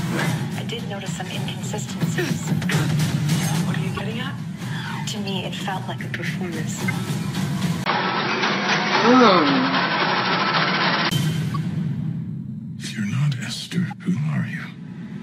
some inconsistencies. What are you getting at? To me, it felt like a performance. Hmm. If you're not Esther, who are you?